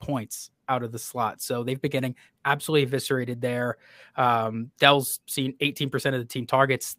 points out of the slot. So they've been getting absolutely eviscerated there. Um, Dell's seen 18% of the team targets.